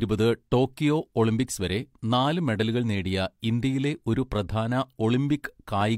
ഇരുപത് Tokyo Olympics വരെ നാല് മെഡലുകൾ നേടിയ ഇന്ത്യയിലെ ഒരു പ്രധാന ഒളിമ്പിക് കായിക